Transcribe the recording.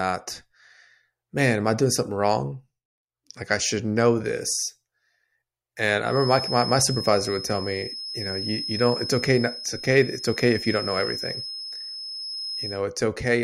that, man, am I doing something wrong? Like I should know this. And I remember my, my, my supervisor would tell me, you know, you, you don't, it's okay. it's okay. It's okay if you don't know everything. You know, it's okay